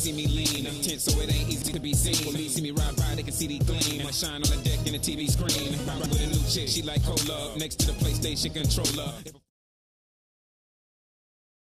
see me lean. I'm tense, so it ain't easy to be seen. When they see me ride by, they can see the gleam. I shine on the deck in the TV screen. Ride with a new chick, she like cola. Next to the PlayStation controller. If a fool trip, then I'm gonna show ya. Send a jacker